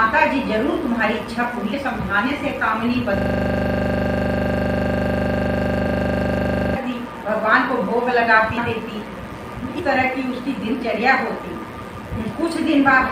माता जी जरूर तुम्हारी इच्छा पूरी के समझाने से कामिनी करती भगवान को भोग लगाती देती इस तरह की उसकी दिनचर्या होती कुछ दिन बाद